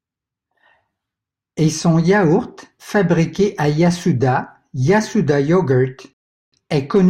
Et son yaourt, fabriqué à Yasuda, Yasuda yogurt, est connu